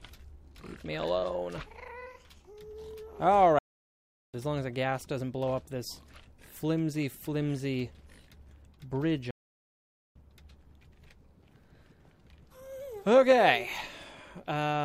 Leave me alone. Alright, As long as the ghast doesn't blow up this flimsy, flimsy bridge Okay. Uh,